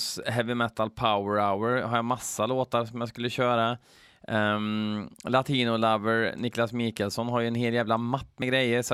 Heavy Metal Power Hour har jag massa låtar som jag skulle köra. Um, Latino Lover, Niklas Mikaelsson har ju en hel jävla mapp med grejer så